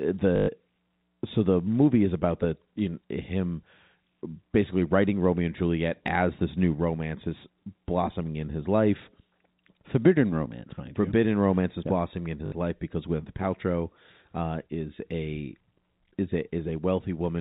uh, the so the movie is about the you know, him basically writing Romeo and Juliet as this new romance is blossoming in his life. Forbidden romance, mind Forbidden you. romance is blossoming in his life because the Paltrow uh, is a is a is a wealthy woman